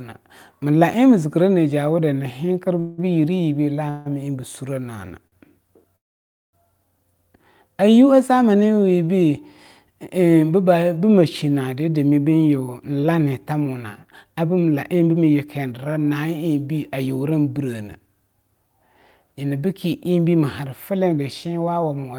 na mla eing mzkre nijawu da anhenthira byire yibei alama eing bzerenana ayuwa a zamani webei e-eing bbu bmshinada be'adame byiunlanita muna abmla eing bma yikindra na'a eing bei ayuran breneh, nyina bke eing mahar fleida shenwawamo